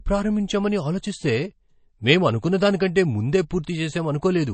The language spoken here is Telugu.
ప్రారంభించామని ఆలోచిస్తే, మేం అనుకున్నదాని కంటే ముందే పూర్తి చేస్తాం అనుకోలేదు.